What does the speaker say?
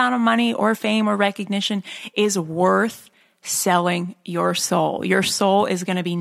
amount of money or fame or recognition is worth selling your soul. Your soul is going to be